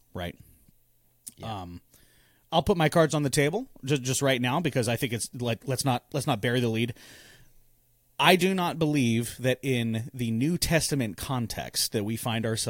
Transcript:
right? Um I'll put my cards on the table just just right now because I think it's like let's not let's not bury the lead. I do not believe that in the New Testament context that we find ourselves